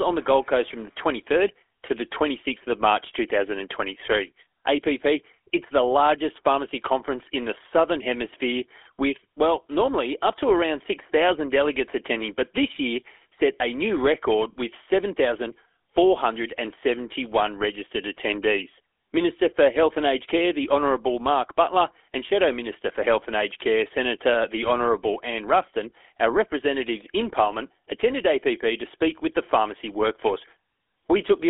on the Gold Coast from the 23rd to the 26th of March 2023. APP, it's the largest pharmacy conference in the Southern Hemisphere with, well, normally up to around 6,000 delegates attending, but this year set a new record with 7,471 registered attendees. Minister for Health and Aged Care, the Honourable Mark Butler, and Shadow Minister for Health and Aged Care, Senator the Honourable Anne Ruston, our representatives in Parliament, attended APP to speak with the pharmacy workforce. We took the